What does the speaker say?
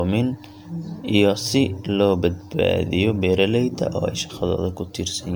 lumin iyo si loo badbaadiyo beeraleyda oo ay shaqadooda ku tiirsan